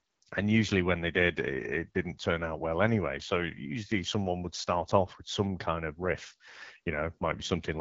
And usually, when they did, it, it didn't turn out well anyway. So, usually, someone would start off with some kind of riff, you know, might be something